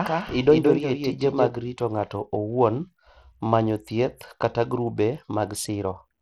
Ka idonjori e tije mag rito ng’ato owuon, manyo thieth kata grube mag siro,